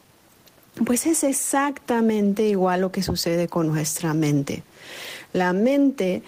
Pues es exactamente igual lo que sucede con nuestra mente. La mente